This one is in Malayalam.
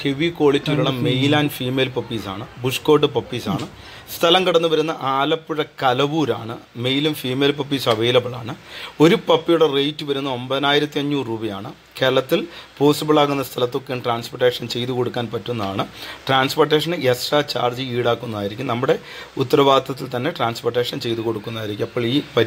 ഹെവി ക്വാളിറ്റിയിലുള്ള മെയിൽ ആൻഡ് ഫീമെയിൽ പപ്പീസാണ് ബുഷ്കോട്ട് പപ്പീസാണ് സ്ഥലം കടന്നു വരുന്ന ആലപ്പുഴ കലവൂരാണ് മെയിലും ഫീമെയിൽ പപ്പീസ് അവൈലബിൾ ആണ് ഒരു പപ്പിയുടെ റേറ്റ് വരുന്ന ഒമ്പതിനായിരത്തി അഞ്ഞൂറ് രൂപയാണ് കേരളത്തിൽ പോസിബിൾ ആകുന്ന സ്ഥലത്തൊക്കെ ട്രാൻസ്പോർട്ടേഷൻ ചെയ്തു കൊടുക്കാൻ പറ്റുന്നതാണ് ട്രാൻസ്പോർട്ടേഷന് എക്സ്ട്രാ ചാർജ് ഈടാക്കുന്നതായിരിക്കും നമ്മുടെ ഉത്തരവാദിത്തത്തിൽ തന്നെ ട്രാൻസ്പോർട്ടേഷൻ ചെയ്തു കൊടുക്കുന്നതായിരിക്കും അപ്പോൾ ഈ